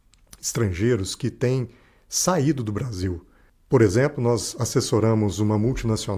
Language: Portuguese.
estrangeiros que têm saído do Brasil. Por exemplo, nós assessoramos uma multinacional